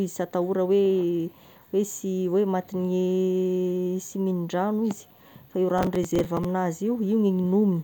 izy, sy atahora oe sy hoe sy- matin'ny sy mihignan-dragno izy, io ragno reserve amignazy io no hognominy,